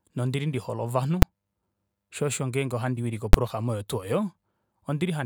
nondili ndihole ovanhu shoo osho ngeenge ohandi wilike oprograma oyo twoo oyo ondili handi